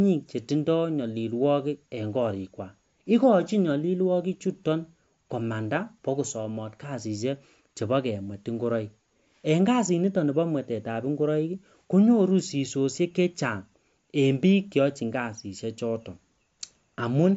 chetindoi nyolilwokik eng' korikwak ikochi nyolilwokichuton komanda bikosomot kasishek chebo kemwet ngoroik eng' kasinito nebo mwetetab ngoroik konyoru sisoshek chechang' eng' biik cheyochin kasishechoto amun